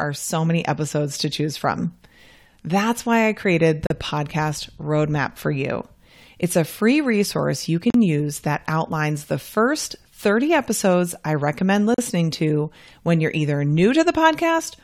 are so many episodes to choose from. That's why I created the podcast roadmap for you. It's a free resource you can use that outlines the first 30 episodes I recommend listening to when you're either new to the podcast